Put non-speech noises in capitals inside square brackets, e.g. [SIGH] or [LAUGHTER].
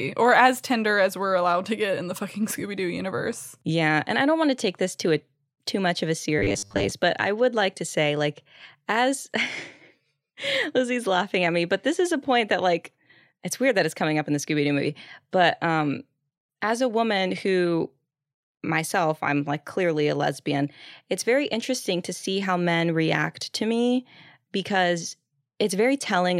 or as tender as we're allowed to get in the fucking [LAUGHS] Scooby Doo universe. Yeah, and I don't want to take this to a too much of a serious place, but I would like to say, like, as [LAUGHS] Lizzie's laughing at me, but this is a point that, like, it's weird that it's coming up in the Scooby Doo movie, but um, as a woman who myself, I'm like clearly a lesbian, it's very interesting to see how men react to me because it's very telling